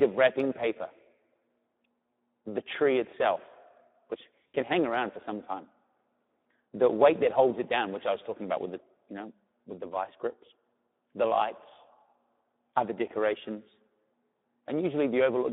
of wrapping paper, the tree itself, which can hang around for some time, the weight that holds it down, which I was talking about with the, you know, with the vice grips, the lights, other decorations, and usually the overlooked